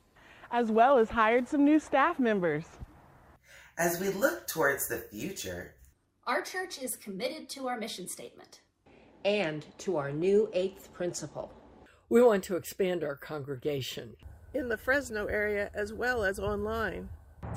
as well as hired some new staff members. As we look towards the future, our church is committed to our mission statement and to our new eighth principle. We want to expand our congregation in the Fresno area as well as online